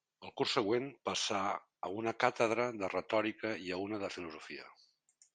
El curs següent passà a una càtedra de retòrica i a una de filosofia.